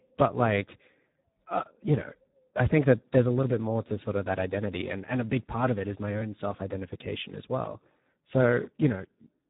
But like, uh, you know, I think that there's a little bit more to sort of that identity, and and a big part of it is my own self identification as well. So you know,